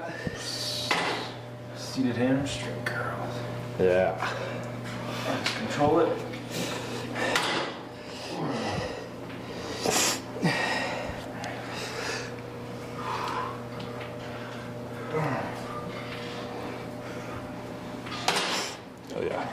Seated hamstring curls. Yeah. Let's control it. Oh yeah,